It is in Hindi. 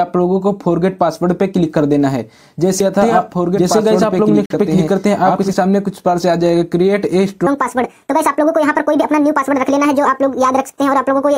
आप लोगों को फोरगेट पासवर्ड पे क्लिक कर देना है जैसे था तो आप फोरगेट जैसे गाइस आप लोग क्लिक करते हैं आपके सामने कुछ बार से आ जाएगा क्रिएट ए स्ट्रॉन्ग पासवर्ड तो गाइस आप लोगों को यहाँ पर कोई भी अपना न्यू पासवर्ड रख लेना है जो आप लोग याद रख सकते हैं और आप लोगों को ये